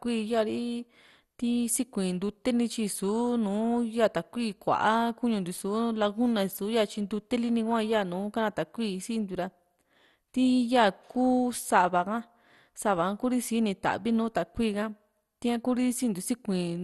takuim ya´ra ti sikui ntuute li tyi ni su´nu ya takui kua´a ku ñuu ntiu i´su lakuna i´su yaa tyi ntuteli ni hua yaa nùù kana takui sintiu ra tii yaa ku sa´va ha sa´va ha Kuri sini tavi nùù takui ha tika Kuri sinintiu sikuii´n